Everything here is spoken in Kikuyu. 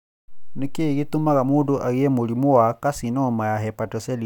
Nĩ kĩĩ gĩtũmaga mũndũ agĩe na mũrimũ wa karcinoma ya hepatocellular